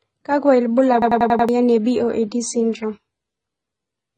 Kakwa ibulabul lemoyian e BOD sydrome?